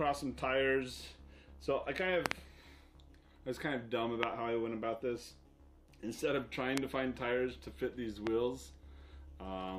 across some tires. So I kind of, I was kind of dumb about how I went about this. Instead of trying to find tires to fit these wheels, um,